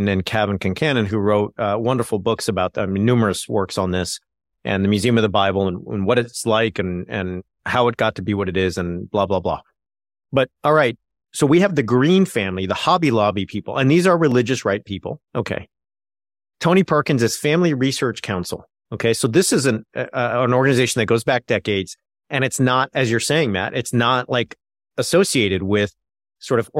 and Cavan Concannon, who wrote uh, wonderful books about I mean, numerous works on this and the Museum of the Bible and, and, what it's like and and how it got to be what it is and blah blah blah. But all right, so we have the Green family, the Hobby Lobby people, and these are religious right people. Okay, Tony Perkins is Family Research Council. Okay, so this is an uh, an organization that goes back decades, and it's not as you're saying, Matt. It's not like associated with sort of